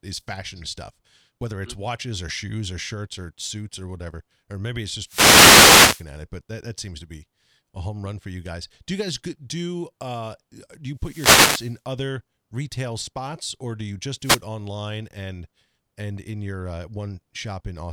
is fashion stuff, whether it's mm-hmm. watches or shoes or shirts or suits or whatever, or maybe it's just how I'm looking at it. But that, that seems to be a home run for you guys. Do you guys do uh, do you put your shirts in other retail spots, or do you just do it online and and in your uh, one shop in